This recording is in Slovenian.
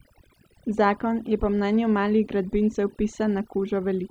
Zakon je po mnenju malih gradbincev pisan na kožo